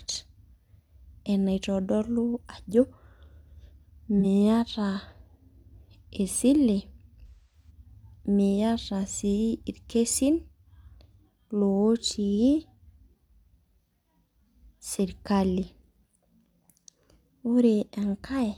enaitodolu ajo Miata esile. miata sii irkesin lotii serkali. ore enkae